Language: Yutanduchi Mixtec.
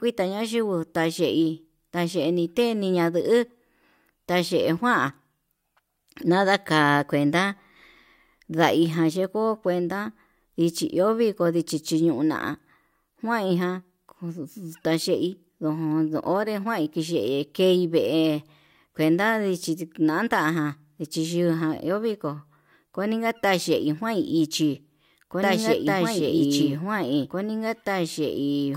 Nikuita nayungu taye'í, tayeni teñiña yuu tayee njuan nadaka kuenta ndaiján yiko kuenta ichi iho dichichi ñona kuanin ján kotayei ndojón onré juanki yee key vee, kuenta dichi navanján chiyujan yo'o viko kuenta natayeí, njuan ichi kuenta ján tayei njuain